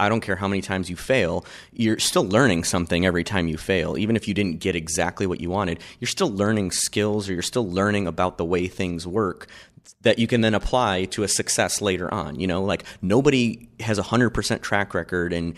I don't care how many times you fail, you're still learning something every time you fail. Even if you didn't get exactly what you wanted, you're still learning skills or you're still learning about the way things work that you can then apply to a success later on. You know, like nobody has a hundred percent track record and